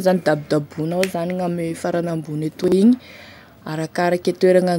zany igny dabodaboinao ame farany ambony etoa igny, arakarake toerana